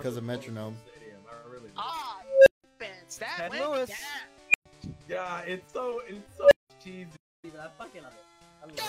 because of Metronome. Really ah, defense. That Ted went Lewis. Down. Yeah, it's so it's cheesy, but I fucking love it.